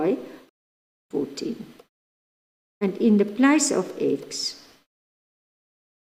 14. And in the place of x